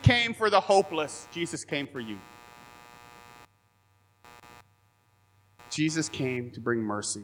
came for the hopeless. Jesus came for you. Jesus came to bring mercy.